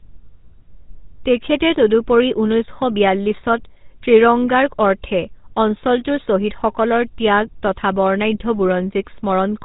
তেখেতে তদুপৰি ঊনৈছ শ বিয়াল্লিছত ত্ৰিৰংগাৰ অৰ্থে অঞ্চলটোৰ শ্বহীদসকলৰ ত্যাগ তথা বৰ্ণাঢ্য বুৰঞ্জীক স্মৰণ